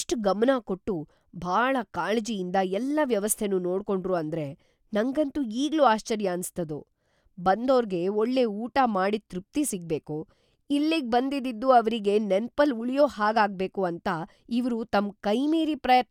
ಗಮನ ಕೊಟ್ಟು, ಭಾಳ ಕಾಳಜಿಯಿಂದ ಎಲ್ಲ ವ್ಯವಸ್ಥೆನೂ ನೋಡ್ಕೊಂಡ್ರು ಅಂದ್ರೆ ನಂಗಂತೂ ಈಗ್ಲೂ ಆಶ್ಚರ್ಯ ಅನ್ಸತ್ತದು. ಬಂದೋರ್ಗೆ ಒಳ್ಳೆ ಊಟ ಮಾಡಿದ್‌ ತೃಪ್ತಿ ಸಿಗ್ಬೇಕು, ಇಲ್ಲಿಗ್‌ ಬಂದಿದ್ದಿದ್ದು ಅವ್ರಿಗ್ ನೆನ್ಪಲ್ಲ್‌ ಉಳ್ಯೋ ಹಾಗಾಗ್ಬೇಕು ಅಂತ ಇವ್ರು ತಮ್‌ ಕೈಮೀರಿ ಪ್ರಯತ್ನ